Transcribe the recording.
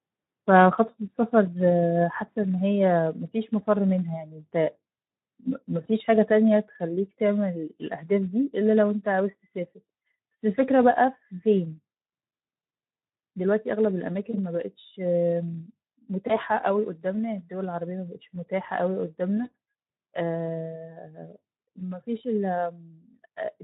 فخطوه السفر آه، حاسه ان هي مفيش مفر منها يعني مفيش حاجة تانية تخليك تعمل الأهداف دي إلا لو أنت عاوز تسافر بس الفكرة بقى في فين دلوقتي أغلب الأماكن ما بقتش آم، متاحة قوي قدامنا يعني الدول العربية ما بقتش متاحة قوي قدامنا آه، مفيش إلا آم،